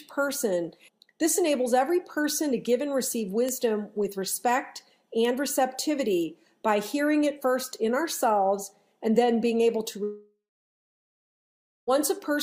person. This enables every person to give and receive wisdom with respect and receptivity by hearing it first in ourselves and then being able to Once a person